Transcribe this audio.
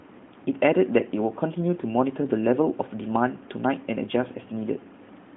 IT added that IT will continue to monitor the level of demand tonight and adjust as needed